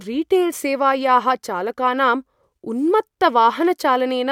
रीटेल्सेवायाः चालकानाम् उन्मत्तवाहनचालनेन